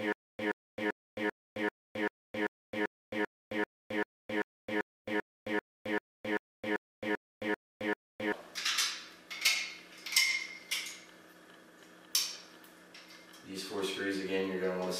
screws again, you're going to want to